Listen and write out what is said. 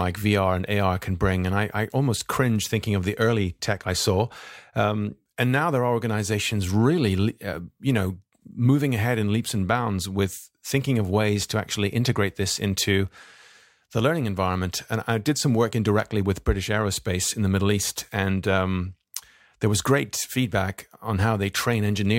like VR and AR can bring. And I, I almost cringe thinking of the early tech I saw. Um, and now there are organizations really, uh, you know, moving ahead in leaps and bounds with thinking of ways to actually integrate this into the learning environment. And I did some work indirectly with British Aerospace in the Middle East, and um, there was great feedback on how they train engineers